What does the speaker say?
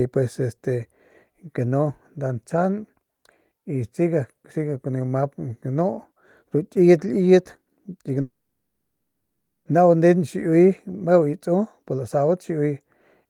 pues este que no nda ntsjajanat y siga neu map ganu ru ki kiyat liyetki nau neun xiiuy